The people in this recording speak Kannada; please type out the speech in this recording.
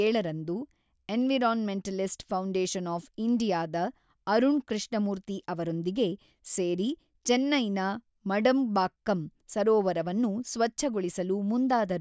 ಏಳರಂದು ಎನ್ವಿರಾನ್ಮೆಂಟಲಿಸ್ಟ್ ಫೌಂಡೇಶನ್ ಆಫ್ ಇಂಡಿಯಾದ ಅರುಣ್ ಕೃಷ್ಣಮೂರ್ತಿ ಅವರೊಂದಿಗೆ ಸೇರಿ ಚೆನ್ನೈನ ಮಡಂಬಾಕ್ಕಂ ಸರೋವರವನ್ನು ಸ್ವಚ್ಛಗೊಳಿಸಲು ಮುಂದಾದರು.